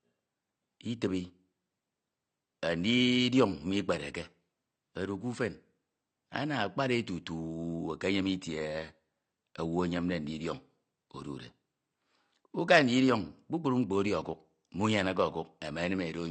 itibi andidioñ mikpereke edu ke ufan. Ana akpade tutu. U ekeyem itu owu eyemde ndidiọñ edhde. Uka ndidiọn kpukpru mkpo edi ọkuk. Munye eke ọkuk, emenim e do